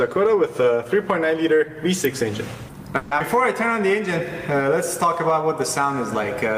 Dakota with a 3.9 liter V6 engine. Now before I turn on the engine, uh, let's talk about what the sound is like. Uh,